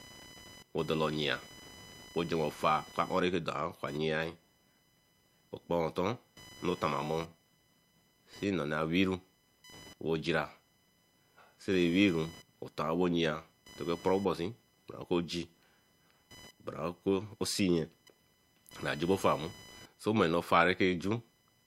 yo dola oyie wey jonwe ofar yea, okponto see nonne weeru oqira see weeru otonwoyea okporon gbosin tora kojin dorako osinye baji kwa ofar, ofar rekeju